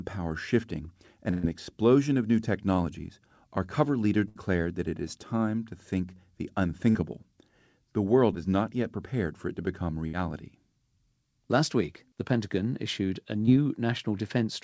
power shifting and an explosion of new technologies, our cover leader declared that it is time to think the unthinkable. The world is not yet prepared for it to become reality. Last week, the Pentagon issued a new national defense